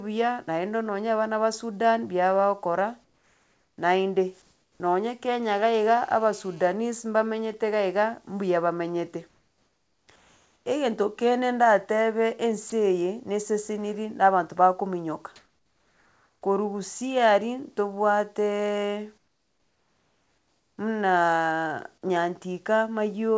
buya naende nonya abana ba sudan mbuya bagokora naende nonye kenya iga iga abasudanese mbamenyete iga iga, mbuya bamenyete. Egento kende ndatebe, ense eye nesesenirie na abanto bakominyoka, korwa gusii aria ntobwateeeee munaaaaa nyantika mayioro,